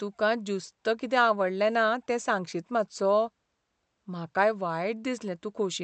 तुकां ज्युस्त कितें आवडलें ना तें सांगशीत मात्सो? म्हाकाय वायट दिसलें तूं खोशी